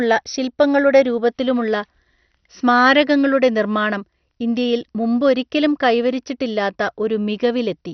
ശില്പങ്ങളുടെ രൂപത്തിലുമുള്ള സ്മാരകങ്ങളുടെ നിർമ്മാണം ഇന്ത്യയിൽ മുമ്പൊരിക്കലും കൈവരിച്ചിട്ടില്ലാത്ത ഒരു മികവിൽ എത്തി.